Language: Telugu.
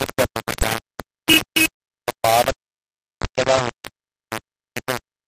నుంచి అనమాట డ్యామ్ ఒక పాల కుండలా ఉందండి నిజంగా అద్రిపోయింది